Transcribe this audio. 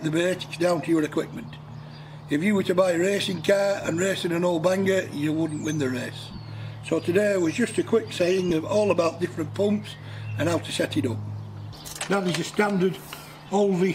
the bait, it's down to your equipment. If you were to buy a racing car and race in an old banger, you wouldn't win the race. So today was just a quick saying of all about different pumps and how to set it up. That is a standard Oldie